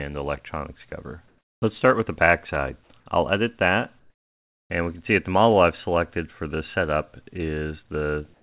and electronics cover. Let's start with the back side. I'll edit that and we can see that the model I've selected for this setup is the